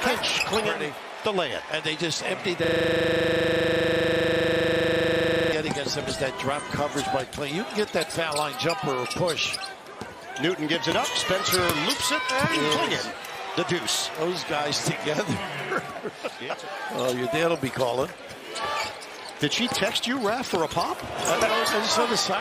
catch. Clingan the layup, and they just emptied that get against them is that drop coverage by play. You can get that foul line jumper or push. Newton gives it up. Spencer loops it and yes. it. The deuce. Those guys together. oh, your dad will be calling. Did she text you, Raf, for a pop? I, I just saw the soccer.